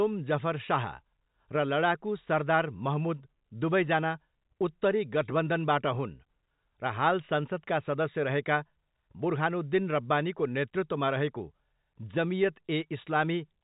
जफर शाह र लडाकु सरदार महमुद दुवैजना 'उत्तरी गठबन्धन'बाट हुन् र हाल संसदका सदस्य रहेका बुर्हानुद्दिन रब्बानीको नेतृत्वमा रहेको जमियत ए इस्लामी